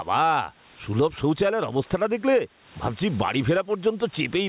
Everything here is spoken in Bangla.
সুলভ শৌচালয়ের অবস্থাটা দেখলে? ভাবছি বাড়ি ফেরা পর্যন্ত চেপেই